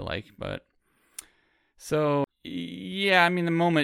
like, but so yeah, I mean the moment